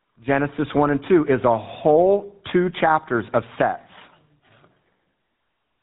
Genesis 1 and 2 is a whole two chapters of sets.